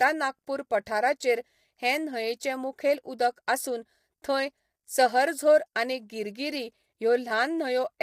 नागपूर पठाराचेर हे न्हंयेचें मुखेल उदक आसून थंय सहरझोर आनी गिरगिरी ह्यो ल्हान न्हंयो